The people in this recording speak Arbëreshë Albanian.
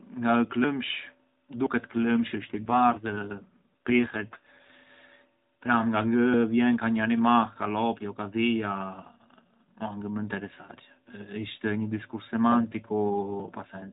nga ë klëmshë, duket klëmshë është i bardhë, pihet, pranë nga ngë vjen ka një animall, ka lopja, ka dhia, mua ngë më nteresar, isht një diskurs semanticu pa sensu.